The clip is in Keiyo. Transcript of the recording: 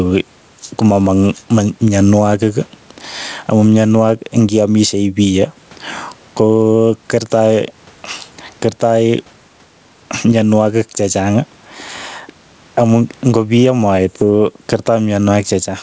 komamong ma myonwogik, ako myonwogik ng'iamishe ipie ko kertai kertai myonwogik chechang, amu ng'opiyo moet ko kertoi myonwogik chechang.